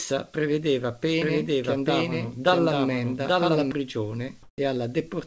prevedeva pene che andavano dall'ammenda alla prigione e alla